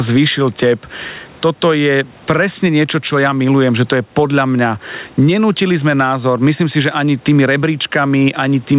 zvýšil tep, toto je presne niečo, čo ja milujem, že to je podľa mňa. Nenútili sme názor, myslím si, že ani tými rebríčkami, ani tým,